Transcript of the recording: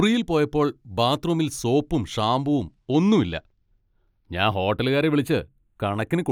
മുറിയിൽ പോയപ്പോൾ ബാത്റൂമിൽ സോപ്പും ഷാമ്പുവും ഒന്നും ഇല്ല. ഞാൻ ഹോട്ടലുകാരെ വിളിച്ച് കണക്കിന്